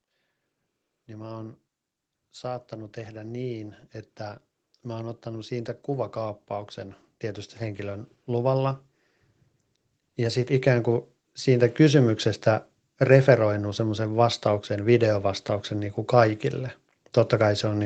niin mä oon saattanut tehdä niin, että mä oon ottanut siitä kuvakaappauksen tietysti henkilön luvalla ja sitten ikään kuin siitä kysymyksestä referoinut semmoisen vastauksen, videovastauksen niin kuin kaikille. Totta kai se on